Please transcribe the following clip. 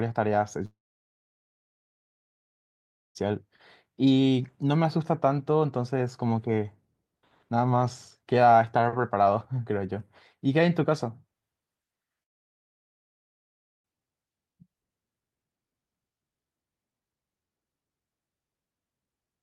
varias tareas hechas artificial. Y no me asusta tanto, entonces como que nada más queda estar preparado, creo yo. ¿Y qué hay en tu caso?